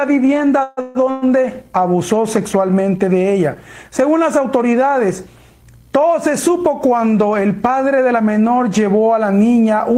vivienda donde abusó sexualmente de ella. Según las autoridades, todo se supo cuando el padre de la menor llevó a la niña